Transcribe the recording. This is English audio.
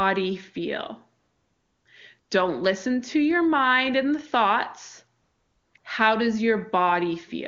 body feel? Don't listen to your mind and the thoughts. How does your body feel?